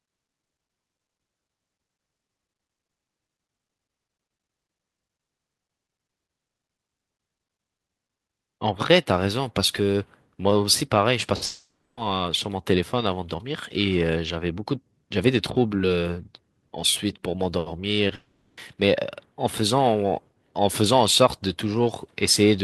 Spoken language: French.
En vrai, t'as raison, parce que moi aussi, pareil, je passais temps euh, sur mon téléphone avant de dormir et euh, j'avais beaucoup, de- j'avais des troubles euh, ensuite pour m'endormir mais euh, en faisant en faisant en sorte de toujours essayer de